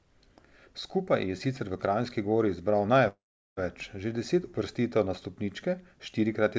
Skupaj je sicer v Kranjski Gori zbral največ, že deset uvrstitev na stopničke, štirikrat